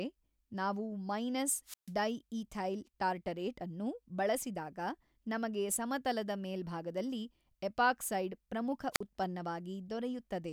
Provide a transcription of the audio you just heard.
ನಾವು minus diethyl tartrate ಅನ್ನು ಬಳಸಿದಾಗ ನಮಗೆ ಸಮತಲದ ಮೇಲ್ಭಾಗದಲ್ಲಿ ಎಪಾಕ್ಸೈಡ್ ಪ್ರಮುಖ ಉತ್ಪನ್ನವಾಗಿ ದೊರೆಯುತ್ತದೆ.